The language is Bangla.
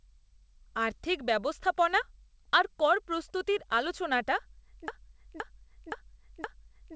আর্থিক ব্যবস্থাপনা আর কর প্রস্তুতির আলোচনাটা